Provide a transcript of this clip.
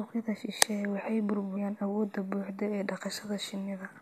suuqyada shisheeye waxay burburiyaan awoodda buuxda ee dhaqashada shinnida.